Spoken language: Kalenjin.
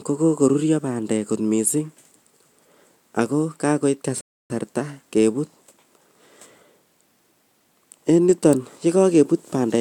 kokokorurio bandek kot missing' ako kakoit kasarta kebut en yuton yekokebut